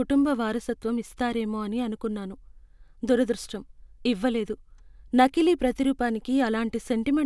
కుటుంబ వారసత్వం ఇస్తారేమో అని అనుకున్నాను, దురదృష్టం! ఇవ్వలేదు. నకిలీ ప్రతిరూపానికి అలాంటి సెంటిమెంట్